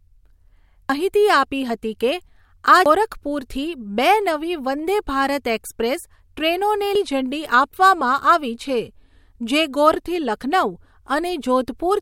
માહિતી આપી હતી કે, આજે ગોરખપુરથી બે નવી વંદે ભારત એક્સપ્રેસ ટ્રેનોને ઝંડી આપવામાં આવી છે. જે ગોરખપુરથી લખનઉ અને જોધપુરથી